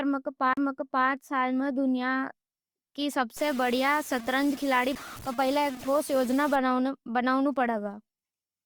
मंय शतरंज में लगातार मेहनत करूं, तो आखिर एक बड़ी प्रतियोगिताओं में सफलता मिलवे लागे। मैं अपने खेल